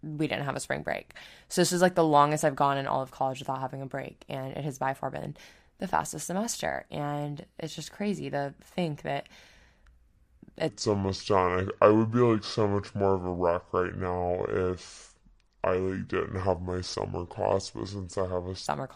we didn't have a spring break. So this is like the longest I've gone in all of college without having a break. And it has by far been the fastest semester. And it's just crazy to think that it's almost done. I, I would be like so much more of a wreck right now if I like didn't have my summer class, but since I have a summer